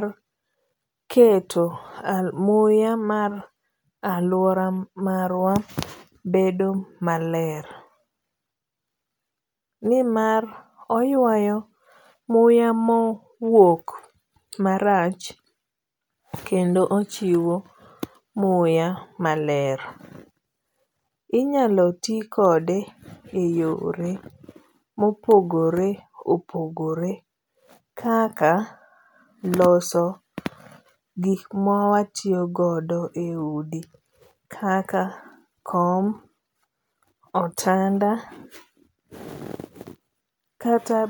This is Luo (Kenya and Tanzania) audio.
eketo muya mar aluora marwa bedo maler. Nimar oyuayo muya ma owuok marach kendo ochiwo muya maler. Inyaloti kode eyore mopogore opogore kaka loso gik ma watiyo godo eudi kaka kom, otanda kata